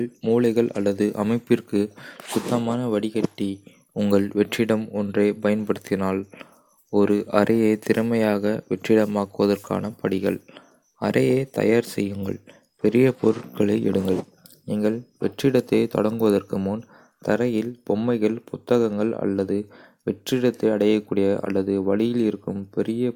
மூலைகள் அல்லது அமைப்பிற்கு) சுத்தமான வடிகட்டி (உங்கள் வெற்றிடம் ஒன்றைப். பயன்படுத்தினால்) ஒரு அறையை திறமையாக வெற்றிடமாக்குவதற்கான படிகள்: அறையை தயார் செய்யுங்கள். பெரிய பொருட்களை எடுங்கள் நீங்கள் வெற்றிடத்தைத் தொடங்குவதற்கு முன், தரையில் பொம்மைகள், புத்தகங்கள் அல்லது வெற்றிடத்தை அடைக்கக்கூடிய அல்லது வழியில் இருக்கும் பெரிய